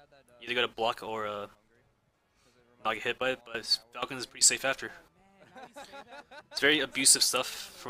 either got to block or uh, not get hit by it, but Falcon is pretty safe after. it's very abusive stuff from